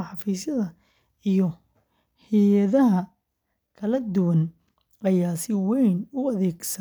xafiisyada, iyo hay’adaha kala duwan ayaa si weyn u adeegsada